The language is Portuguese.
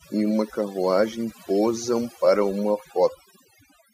e uma carruagem posam para uma foto.